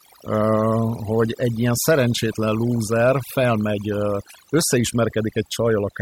hogy egy ilyen szerencsétlen lúzer felmegy, összeismerkedik egy csajjal a